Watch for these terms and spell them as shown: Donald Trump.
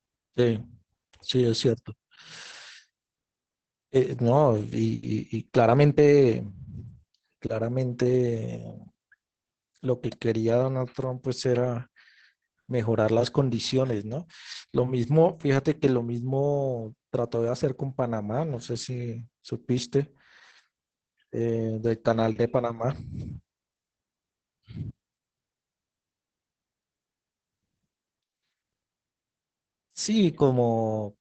sí, sí, es cierto. Eh, no, y, y- y claramente, claramente lo que quería Donald Trump pues era mejorar las condiciones, ¿no? Lo mismo, fíjate que lo mismo trató de hacer con Panamá, no sé si supiste, eh, del canal de Panamá. Sí, como,